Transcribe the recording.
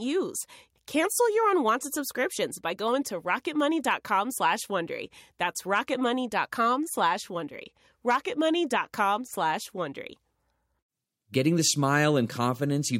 use. Cancel your unwanted subscriptions by going to rocketmoney.com slash Wondery. That's rocketmoney.com slash Wondery. rocketmoney.com slash Wondery. Getting the smile and confidence you've